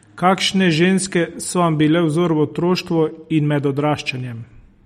Kakšne ženske so vam bile vzor v otroštvu in med odraščanjem?